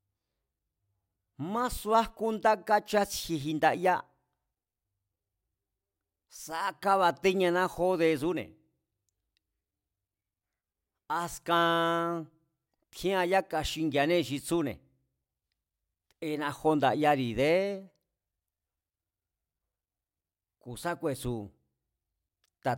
másua jkú nda káchátsjieji ndaya, sá kábatéñana jó de, tsúne̱, askan tjían yáka xingi̱a̱ xí tsúne̱, téná jó ndayári̱ déé, ku̱ sa ku̱e̱tsu̱,